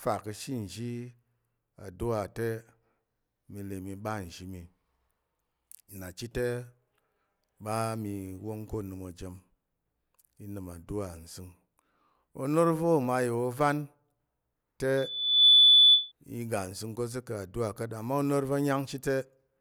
fa ka̱she nzhi aduwa te, mi le mi ɓa nzhi mi. Na chit te, ɓa mi wong ka̱ onəm ojəm i nəm aduwa nzəng. Onoro va̱ oma ya ovan te iga nzəng ko ozo ka̱ aduwa ka̱t amma onoro va̱ nyang chit te,